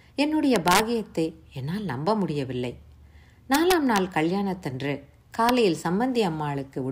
என்னுடைய பாகியத்தை என்னால் நம்ப முடியவில்லை நாலாம் நாள் கல்யாணத்தன்று காலையில் சம்பந்தி அம்மாளுக்கு